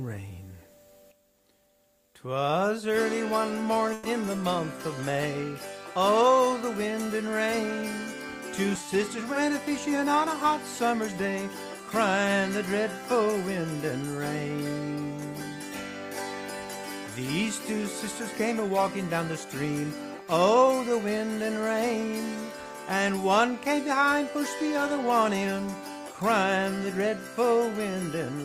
rain. 'Twas early one morning in the month of May, oh, the wind and rain. Two sisters went a-fishing on a hot summer's day, crying the dreadful wind and rain. These two sisters came a-walking down the stream, oh, the wind and rain. And one came behind, pushed the other one in, crime, the dreadful wind and